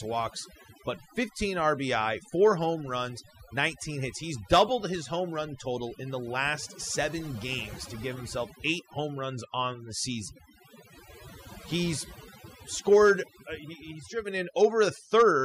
to walks, but 15 RBI, four home runs, 19 hits. He's doubled his home run total in the last 7 games to give himself 8 home runs on the season. He's scored, uh, he, he's driven in over a third,